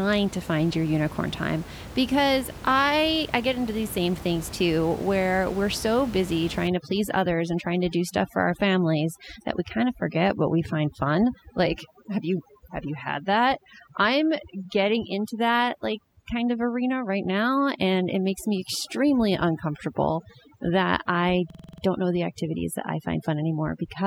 trying to find your unicorn time because i i get into these same things too where we're so busy trying to please others and trying to do stuff for our families that we kind of forget what we find fun like have you have you had that i'm getting into that like kind of arena right now. And it makes me extremely uncomfortable that I don't know the activities that I find fun anymore because